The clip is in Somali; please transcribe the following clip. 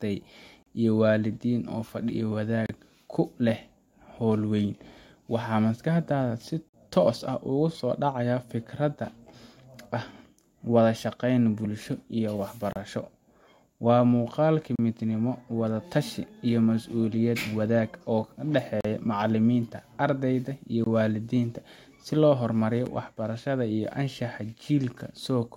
iyo waalidiin oo fadhiyo wadaag ah ku leh hool weyn, waxa maskaxda si toos ah ugu soo dhacaya fikradda ah wada shaqayn bulsho iyo waxbarasho. Waa muuqaalkii midnimo, wada-tashi, iyo mas’uuliyad wadaag ah oo u dhexeeya macallimiinta, ardayda, iyo waalidiinta si loo horumariyo waxbarashada iyo anshaxa jiilka soo